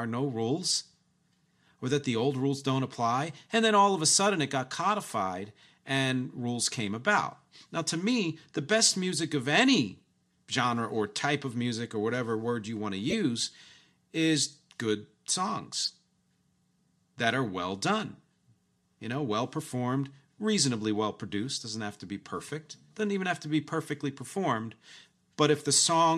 are no rules or that the old rules don't apply? And then all of a sudden it got codified and rules came about. Now, to me, the best music of any genre or type of music or whatever word you want to use is good songs that are well done. You know, well performed, reasonably well produced, doesn't have to be perfect, doesn't even have to be perfectly performed. But if the songs